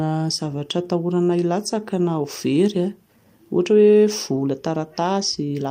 zavatra hatahorana hilatsaka na ho very, ohatra hoe vola taratasy,